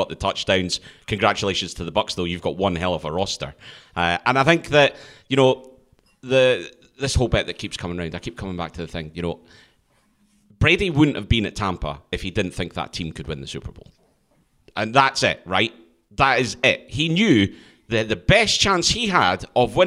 got the touchdowns. Congratulations to the Bucks, though. You've got one hell of a roster, uh, and I think that you know the this whole bet that keeps coming around. I keep coming back to the thing. You know, Brady wouldn't have been at Tampa if he didn't think that team could win the Super Bowl, and that's it, right? That is it. He knew that the best chance he had of